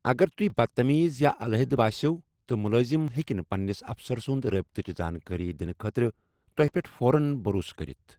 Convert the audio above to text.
اگر تُہۍ بدتمیز یا علیحدٕ بٲسِو تہٕ مُلٲزِم ہیٚکہِ نہٕ پننِس اَفسَر سنٛد رٲبطٕچ زانٛکٲری دِنہٕ خٲطرٕ تۄہہِ پٮ۪ٹھ فوراً بھروسہٕ کٔرتھ۔